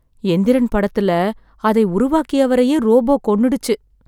எந்திரன் படத்துல, அதை உருவாக்கியவரையே ரோபோ கொன்னுடுச்சு.